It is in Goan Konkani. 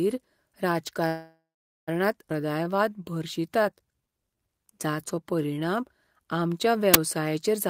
राजकारणांत संप्रदायवाद भरशितात जाचो परिणाम आमच्या वेवसायाचेर